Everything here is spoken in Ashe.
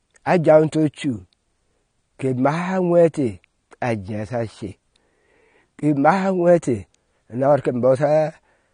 ajawinte ocu ke maha awhei ente a jea sha she kemaha a whe ete nabar ke ambɔɔ sha